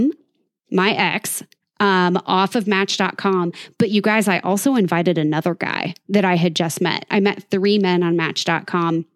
my ex, um, off of Match.com. But you guys, I also invited another guy that I had just met. I met three men on Match.com